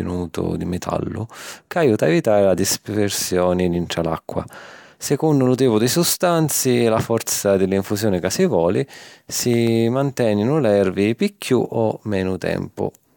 cuntinutu di metallu, ca aiuta a evitari la dispersioni dintra l'acqua. Secunnu lu tipu di sustanzi e la forza di l’infusioni ca si voli, si mantèninu l’ervi pi chiù o menu tempu.